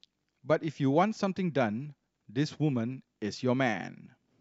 but if you want something done this woman is your man